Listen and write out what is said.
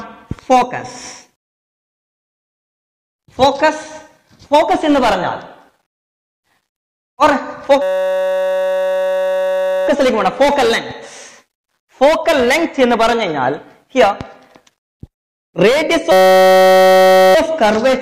focus focus focus എന്ന് പറഞ്ഞാൽ or ഫോക്കസിലേക്ക് വേണം ഫോക്കൽ ലെങ്ത് ഫോക്കൽ ലെങ്ത് എന്ന് പറഞ്ഞു കഴിഞ്ഞാൽ ഹിയർ റേഡിയസ് ഓഫ് കർവേച്ചറിന്റെ